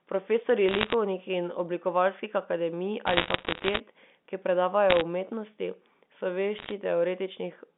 Profesorji likovnih in oblikovalskih akademij ali fakultet, ki predavajo o umetnosti, so vešči teoretičnih